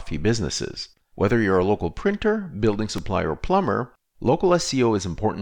businesses. Whether you're a local printer, building supplier, or plumber, local SEO is important